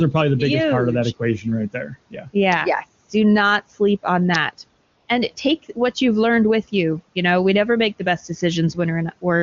are probably the biggest huge. part of that equation right there. Yeah. Yeah. Yes. Do not sleep on that. And take what you've learned with you. You know, we never make the best decisions when we're in a, we're